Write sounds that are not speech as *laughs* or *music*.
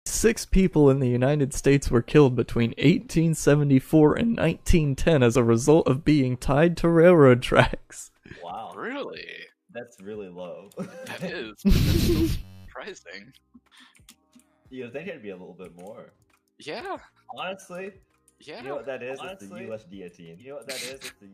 Six people in the United States were killed between 1874 and 1910 as a result of being tied to railroad tracks. Wow. Really? That's really low. that *laughs* is. That's so surprising. You know, they it to be a little bit more. Yeah. Honestly, you know what that is? It's the US guillotine.